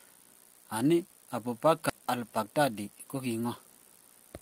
Anii, Abu Bakr al-Baghdadi ko ki ng'o?